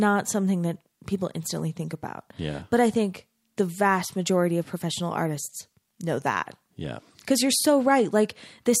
not something that people instantly think about. Yeah. But I think the vast majority of professional artists know that. Yeah. Because you're so right. Like this